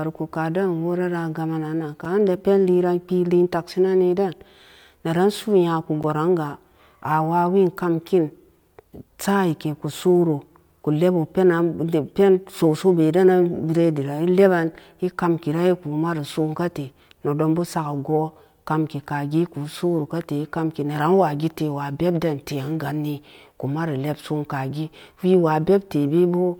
woriko kaden wora-ra gaman-nan-nan ka'an de penliron kpii lien taksi nanii den neran su'u nyaku goranga awawin kamkin sayike kusoro ku lebo penan pensosobe denan birediran eleban ekamki ran iku maro soun kate nedonbo saga goo kamkigi iku soro kate ekamki neran wagite wa bebden te'an ganni ku maro leso'on kagi wii-wa bebtebe-bo